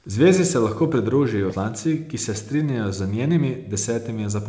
Zvezi se lahko pridružijo poslanci, ki se strinjajo z njenimi desetimi